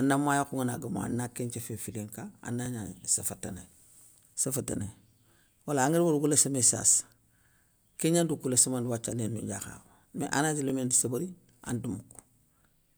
ana ma yakho ngana gomou, ana kén nthiéfé filinka angna séfa tanaye séfétanaye. Wala angari wori oga léssimé sasa, kégnando kou léssimandi wathia léndoudiakhakhou, mai anganagnitini léminé nti sébérini ante moukou.